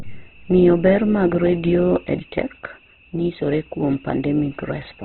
ngiyo ber mag radio EDTech nyisore kuom Pandemic Response